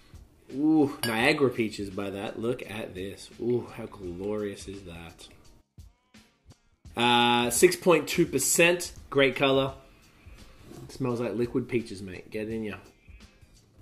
Ooh, Niagara peaches by that. Look at this. Ooh, how glorious is that? Uh, 6.2%, great color. It smells like liquid peaches, mate. Get in ya.